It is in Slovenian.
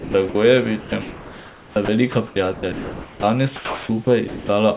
Dragojevićem sta velika prijatelja, lani sta skupaj izdala